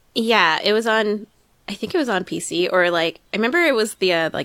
Yeah, it was on. I think it was on PC or like I remember it was the uh, like